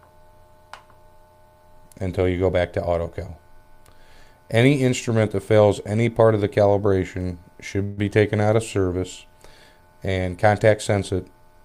until you go back to AutoCal. Any instrument that fails any part of the calibration should be taken out of service and contact Sensit